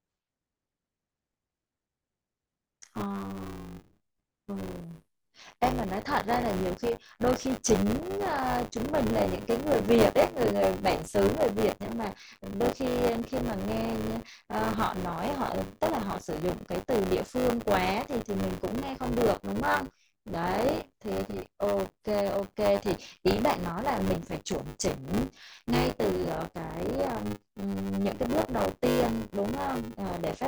ờ ừ. Em mà nói thật ra là nhiều khi đôi khi chính à, chúng mình là những cái người Việt ấy, người người bản xứ người Việt nhưng mà đôi khi ờ, khi mà nghe nhá, à, họ nói họ tức là họ sử dụng cái từ địa phương quá thì thì mình cũng nghe không được đúng không? Đấy, thì thì ok ok thì ý bạn nói là mình phải chuẩn chỉnh ngay từ ờ, cái um, ừm, những cái bước đầu tiên đúng không? Ờ, để phát